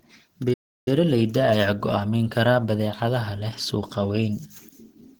Beeralayda ayaa go'aamin kara badeecadaha leh suuq weyn.